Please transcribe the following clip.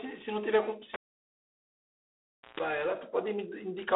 se, se não tiver, com- se a ela, tu pode me indicar